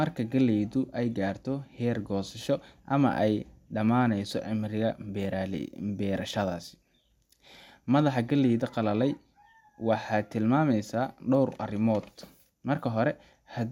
marka galleeyda ay gaarayso heer goosasho ama ay u dhammaanayso cimriga beerashadas. Madaxda galleyda qalalay waxay tilmaamayaan dhowr arrimood. Marka hore,